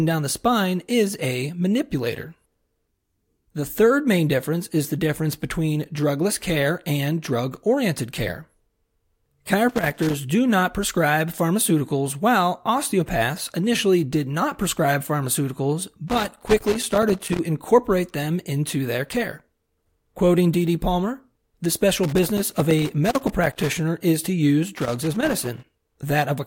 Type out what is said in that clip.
and down the spine is a manipulator. The third main difference is the difference between drugless care and drug oriented care. Chiropractors do not prescribe pharmaceuticals, while osteopaths initially did not prescribe pharmaceuticals but quickly started to incorporate them into their care. Quoting D.D. Palmer, the special business of a medical practitioner is to use drugs as medicine. That of a